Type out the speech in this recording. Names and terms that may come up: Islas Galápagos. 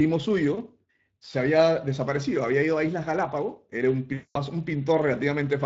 primo suyo se había desaparecido, había ido a Islas Galápagos, era un primo más, un pintor relativamente